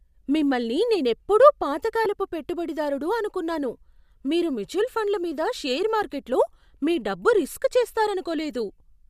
మిమ్మల్ని నేనెప్పుడూ పాత కాలపు పెట్టుబడిదారుడు అనుకున్నాను, మీరు మ్యూచువల్ ఫండ్ల మీద షేర్ మార్కెట్లో మీ డబ్బు రిస్క్ చేస్తారనుకోలేదు.